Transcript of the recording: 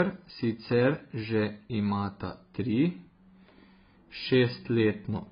sicer že imata tri, šestletno